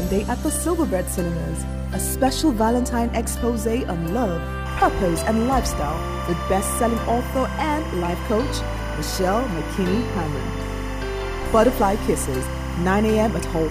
Sunday at the Silverbird Cinemas, a special Valentine expose on love, purpose, and lifestyle with best-selling author and life coach Michelle McKinney Hammond. Butterfly Kisses 9 a.m. at Hall